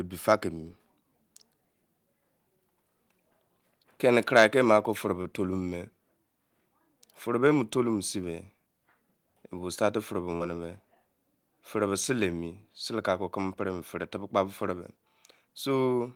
ebi fa keni kene karayai kei fere rolo mo fere me tolo no size e bo start fere wene fere me sele enni ken gbili fere me so